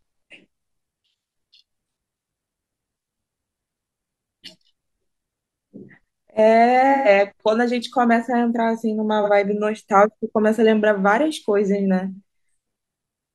É, é quando a gente começa a entrar assim numa vibe nostálgica, começa a lembrar várias coisas, né?